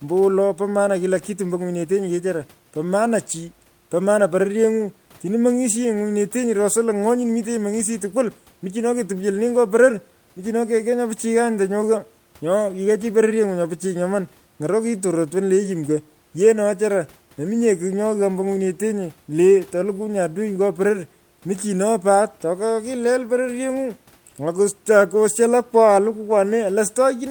ombowolo po maana kila kitu ombo ngwinyinetenyi ko wechara po maana chi. po maana pororyeng’u otini meny’ishenenyi ngwinyinetenyi rosa lo ng’o nyini mitenyi mong’isiyi tukwol. mchino ketopyo lenee nyo poror. muchino kegh kei nyo pichiy abdo nyo ghaa. Nyo yighaa chi pororyeng’u nyo pichiy nyoman. Ny’orokinyi tororot woni le yum ko. Yee no chura. mominye kigh nyo ghaa ambo nywinyinete le tolukunyi adu ngo poror. Mchino pat tokokilel pororyeng’u akosta tokosyalokwa alukukwa nee alostoghchinokei.